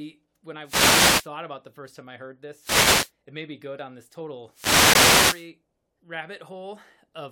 me when I actually thought about the first time I heard this, it made me go down this total memory rabbit hole of